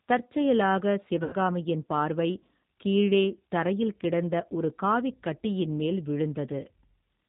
தற்செயலாகச் சிவகாமியின் பார்வை, கீழே தரையில் கிடந்த ஒரு காவிக் கட்டியின் மேல் விழுந்தது.